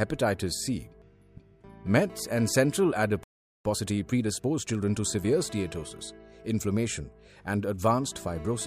hepatitis C. METs and central adiposity predispose children to severe steatosis, inflammation, and advanced fibrosis,